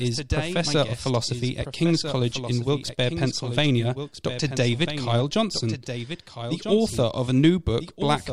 as today my guest is Professor of Philosophy at King's College in Wilkes-Barre, Pennsylvania, Dr. David Kyle Johnson, the author